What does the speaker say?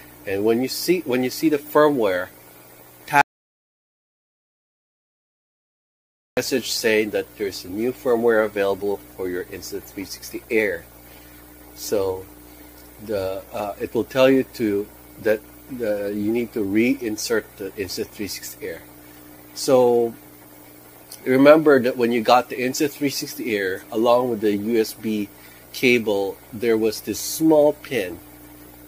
And when you see when you see the firmware, tap message saying that there's a new firmware available for your Insta360 Air. So the uh, it will tell you to that the, uh, you need to reinsert the Insta360 Air. So remember that when you got the Insta360 Air, along with the USB cable, there was this small pin.